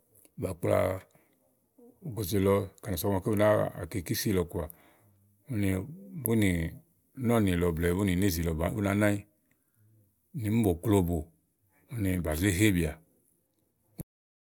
bà kpla ògòzè lɔ kɛ̀nìà so ɔku màa bu dò nàáa kè ikísì lɔ kɔà úni úni nì nɔ́ɔ̀nì lɔ blɛ̀ɛ néèzì lɔ bàá bú nàá nɛ ányi, nì míì bòklobò, úni bà zé hebìà